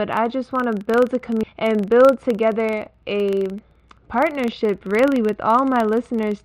but I just want to build a community and build together a partnership really with all my listeners